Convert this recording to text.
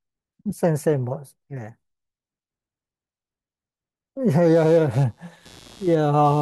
先生も、ええ。いやいやいや、いやー、